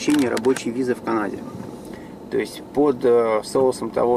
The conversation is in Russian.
получение рабочей визы в Канаде. То есть под э, соусом того,